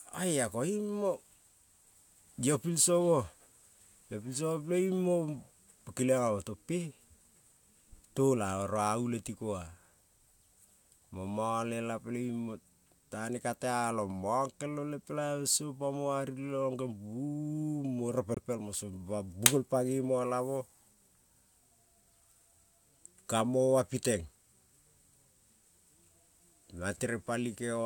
Oia koiung mo, io piso mo io pitso mo pelening mo ke liang amo tong, tola oro a ule tiko mo mang lela pelen ning motane ka teolo mang kelong le pelalve song, pamo aring leong mo repel pelmo song pa bulong page i lamo gamo-ma piteng, mang tereng pali kenge